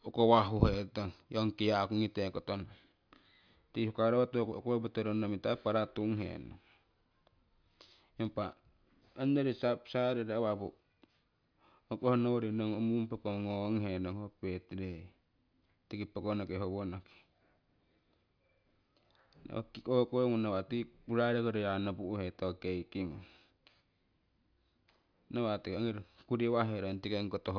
uukowah huhetong ong kiakukite kotoninang tii hukarotoku ukopito roono miito ai paratunghegnong imah ongyori sarere awaku hokoh nowori ngong ummung pookong ngonghe nong, ho pokong birthday tiki pokonoki howonoki. O'ko ngung nawa' tii owo purairekori ya noopu' hetong, ho cake ngung nawa' tii ongi kuriwaherong tiki ongikoto